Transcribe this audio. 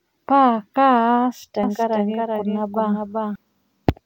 Paa kaa aas tenkaraki kuna baa?